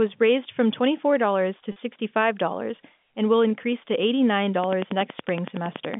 was raised from $24 to $65 and will increase to $89 next spring semester.